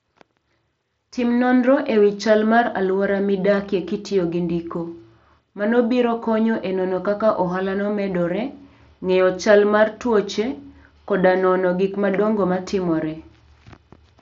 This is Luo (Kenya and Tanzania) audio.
Tim nonro e wi chal mar alwora midakie kitiyo gi ndiko. Mano biro konyo e nono kaka ohalano medore, ng'eyo chal mar tuoche, koda nono gik madongo matimore.